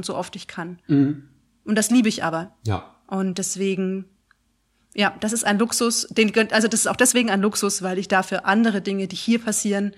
so oft ich kann. Mhm. Und das liebe ich aber. Ja. Und deswegen, ja, das ist ein Luxus, den, also das ist auch deswegen ein Luxus, weil ich dafür andere Dinge, die hier passieren,